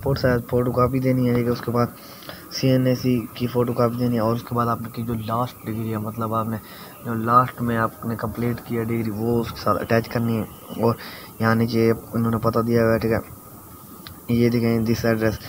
size photo copy देनी है उसके बाद सी एन ए सी की फ़ोटो कापी देनी है और उसके बाद आपकी जो लास्ट डिग्री है मतलब आपने जो लास्ट में आपने कंप्लीट किया डिग्री वो उसके साथ अटैच करनी है और यहाँ नीचे उन्होंने पता दिया हुआ है ठीक है ये देखें दिस एड्रेस